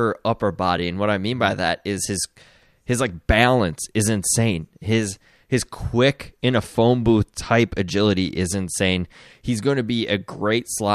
upper body. And what I mean by that is his his like balance is insane. His his quick in a phone booth type agility is insane. He's going to be a great slot